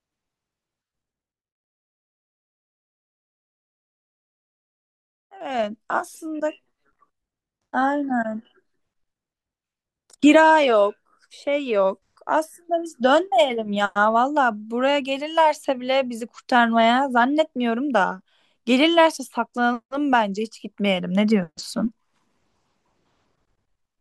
Evet, aslında aynen. Kira yok, şey yok. Aslında biz dönmeyelim ya. Valla buraya gelirlerse bile bizi kurtarmaya zannetmiyorum da. Gelirlerse saklanalım bence hiç gitmeyelim. Ne diyorsun?